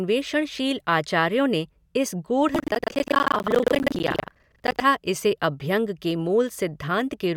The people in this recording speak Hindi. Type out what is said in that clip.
अन्वेषणशील आचार्यों ने इस गूढ़ तथ्य का अवलोकन किया तथा इसे अभ्यंग के मूल सिद्धांत के